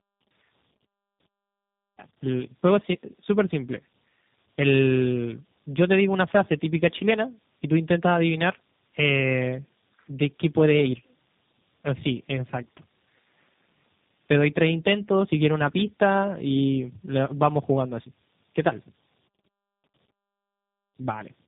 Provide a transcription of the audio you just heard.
El juego es si- súper simple. El, yo te digo una frase típica chilena y tú intentas adivinar eh, de qué puede ir. Ah, Sí, exacto. Te doy tres intentos, si quiero una pista y le- vamos jugando así. ¿Qué tal? Vale.